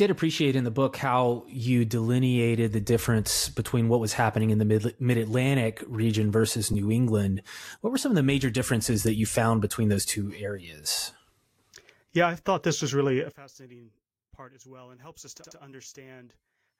did appreciate in the book how you delineated the difference between what was happening in the mid Atlantic region versus New England. What were some of the major differences that you found between those two areas? Yeah, I thought this was really a fascinating part as well and helps us to understand